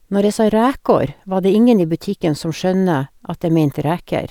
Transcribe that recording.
Når jeg sa rækår var det ingen i butikken som skjønte at jeg mente reker.